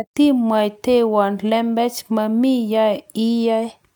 matimwaitowo lembech maami yoe iyoe